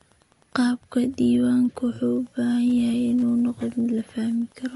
Qaabka diiwaanku wuxuu u baahan yahay inuu noqdo mid la fahmi karo.